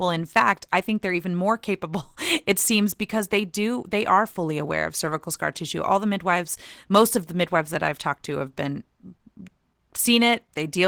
in fact i think they're even more capable it seems because they do they are fully aware of cervical scar tissue all the midwives most of the midwives that i've talked to have been seen it, they deal